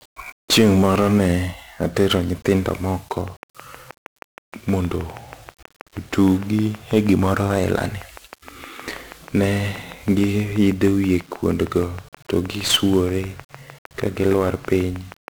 Chieng' moro ne atero nyithindo moko mondo otugi e gimoro ailani, ne gi idho wie kuondgo togisuore kagiluar piny